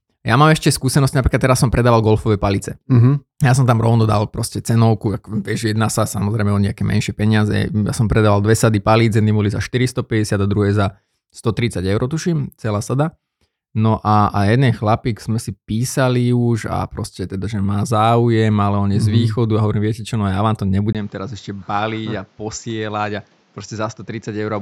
Ja mám ešte skúsenosť, napríklad teraz som predával golfové palice. Uh-huh. Ja som tam rovno dal proste cenovku, ako, vieš, jedna sa samozrejme o nejaké menšie peniaze. Ja som predával dve sady palíc, jedny boli za 450 a druhé za 130 eur, tuším, celá sada. No a, a jeden chlapík sme si písali už a proste teda, že má záujem, ale on je z mhm. východu a hovorím, viete čo, no ja vám to nebudem teraz ešte baliť a posielať a proste za 130 eur a